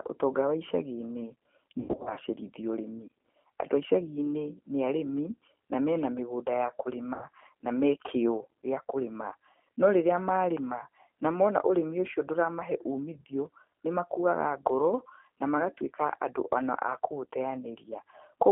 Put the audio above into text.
ũtonga wa icagi-inĩ, nĩ kũgacĩrithia ũrĩmi, andũ a icagi-inĩ nĩ arĩmi, na mena mĩgũnda ya kũrĩma, na mekĩo gĩa kũrĩma, norĩrĩa marĩma namona ũrĩmi ũcio ndũramahe umithio, nĩ makuwaga ngoro na magatuĩka andũ ona a kũũteyanĩria,